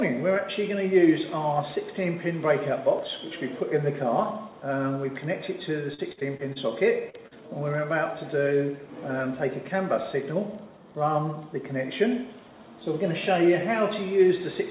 morning we're actually going to use our 16 pin breakout box which we put in the car. Um, we've connected to the 16 pin socket and we're about to do um, take a CAN bus signal from the connection. So we're going to show you how to use the